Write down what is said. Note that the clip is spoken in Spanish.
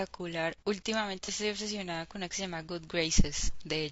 espectacular. Últimamente estoy obsesionada con una que se llama Good Graces de ella.